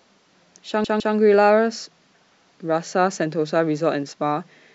Shangri La's Rasa Sentosa Resort and Spa